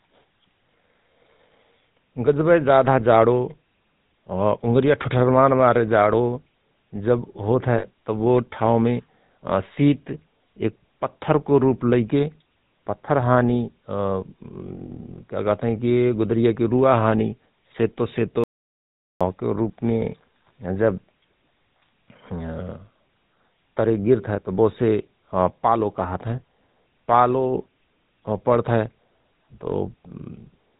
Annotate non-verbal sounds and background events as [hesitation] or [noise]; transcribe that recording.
गजवय जाधा जाणो [hesitation] उंगरिया ठुठरवानबारो जाणो जव होत हय तओ बो ठाउंमे [hesitation] शित एक पत्थरको रुप लैके पत्थर हानी [hesitation] क कहत हायं कि गुदरियक रुवा हानी सेतो सेतो [unintelligible] रुपमे जव [hesitation] तरे गिर्तहयत बो से [hesitation] पालो कहत हयं पालो पण्तहय तओ [hesitation]